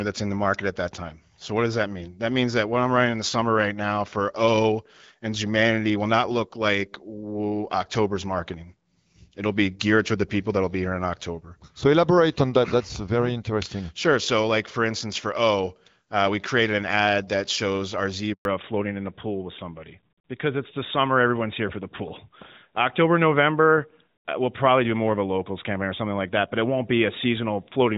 that's in the market at that time. So what does that mean? That means that what I'm running in the summer right now for O and Zumanity will not look like October's marketing. It'll be geared to the people that'll be here in October. So elaborate on that. That's very interesting. Sure. So like for instance, for O, uh, we created an ad that shows our zebra floating in a pool with somebody because it's the summer. Everyone's here for the pool. October, November, uh, we'll probably do more of a locals campaign or something like that, but it won't be a seasonal floating